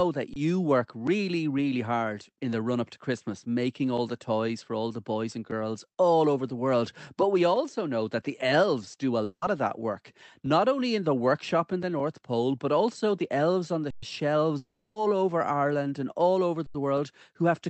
know that you work really, really hard in the run up to Christmas, making all the toys for all the boys and girls all over the world. But we also know that the elves do a lot of that work, not only in the workshop in the North Pole, but also the elves on the shelves all over Ireland and all over the world who have to